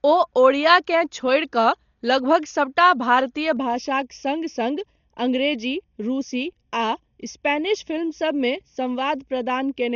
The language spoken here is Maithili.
ओ ओडियाकेँ छोड़ि कऽ लगभग सभटा भारतीय भाषासभक सङ्ग सङ्ग अंग्रेजी, रूसी आ स्पेनिश फिल्मसभमे संवाद प्रदान कयने